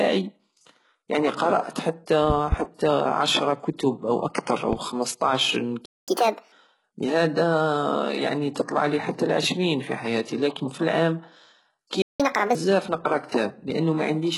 يعني قرات حتى حتى عشرة كتب او أكثر او خمستاش نكيتاب لهادى يعني تطلعلي حتى لعشرين في حياتي لاكن في العام كي نقرى بزاف نقرر كتاب لانو معنديش